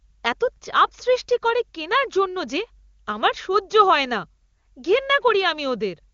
এত চাপ সৃষ্টি করে কেনার জন্য যে আমার সহ্য হয় না। ঘেন্না করি আমি ওদের।